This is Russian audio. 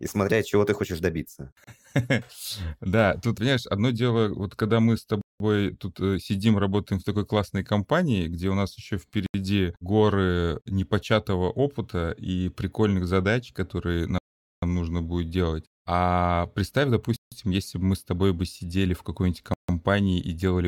И смотря, чего ты хочешь добиться. Да, тут, понимаешь, одно дело, вот когда мы с тобой тут э, сидим, работаем в такой классной компании, где у нас еще впереди горы непочатого опыта и прикольных задач, которые нам нужно будет делать. А представь, допустим, если бы мы с тобой бы сидели в какой-нибудь компании и делали